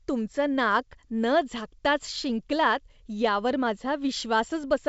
तुमचं नाक न झाकताच शिंकलात यावर माझा विश्वासच बसत